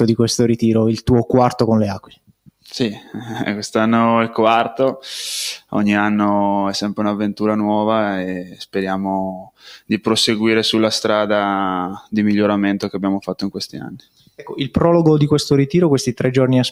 di questo ritiro, il tuo quarto con le aquile. Sì, eh, quest'anno è il quarto, ogni anno è sempre un'avventura nuova e speriamo di proseguire sulla strada di miglioramento che abbiamo fatto in questi anni. Ecco, il prologo di questo ritiro, questi tre giorni a